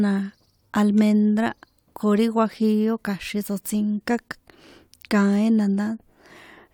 na almendra ko ri guajillo kja̱xin tsotsínka na ndá